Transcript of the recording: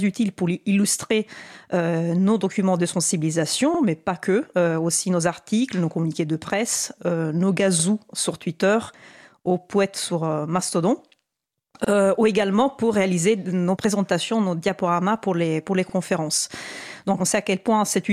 utile pour illustrer nos documents de sensibilisation, mais pas que, aussi nos articles, nos communiqués de presse, nos gazous sur Twitter, aux poètes sur Mastodon. Euh, ou également pour réaliser nos présentations, nos diaporamas pour les, pour les conférences. Donc on sait à quel point c'est